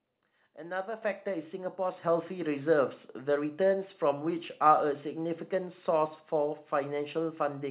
another factor is Singapore's healthy reserves the returns from which are a significant source for financial funding